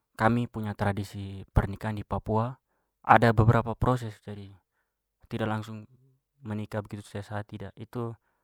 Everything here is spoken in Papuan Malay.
kami punya tradisi pernikahan di papua ada beberapa proses. Jadi tidak langsung menikah begitu saja, tidak. Itu